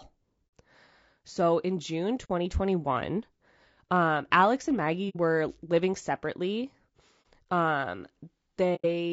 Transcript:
So in June 2021, um, Alex and Maggie were living separately. Um, they,